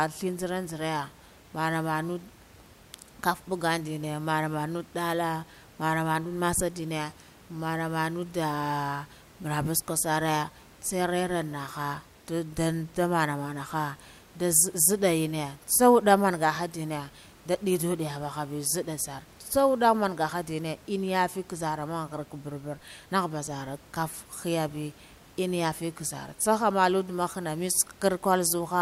thin nzeran nzera mana inanu khuf buggandiye mana manu dalla mana manu massa dine, mana mana de brabiska sarre tserera annaha, tua dan doa mana mananha ndu nzidde inne nda wudda manga hadene, da didu diya bahabe nzidda sor tsa wadda manga dene inna yati zora mang barbar nagh ba zara kaf khiye be. Enna yafe ya zara kaf mitse khakard kwal zuha